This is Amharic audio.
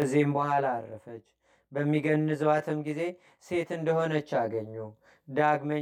ከዚህም በኋላ አረፈች። በሚገንዘዋትም ጊዜ ሴት እንደሆነች አገኙ። ዳግመኛም